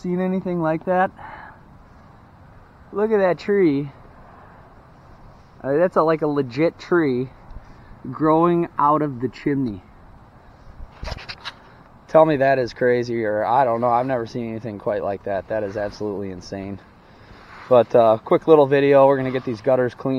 seen anything like that? Look at that tree. Uh, that's a, like a legit tree growing out of the chimney. Tell me that is crazy or I don't know. I've never seen anything quite like that. That is absolutely insane. But uh, quick little video. We're going to get these gutters cleaned